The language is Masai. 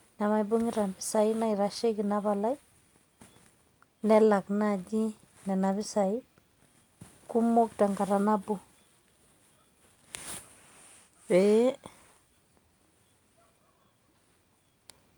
nemaibung'ita mpisai naitasheki ina palai, nelak naji nena pisai, kumok tenkata nabo. Pee.